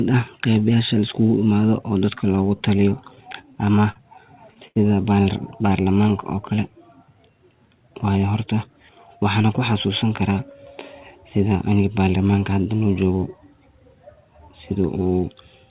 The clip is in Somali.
aah oo mesha laaiskugu imadho oo daadka loogataliyo ama sidha barlamanka oo kale wayo horta waxan kuxasusani karaa sidhaa hada barlamanka hadoo nojoqo sidhoo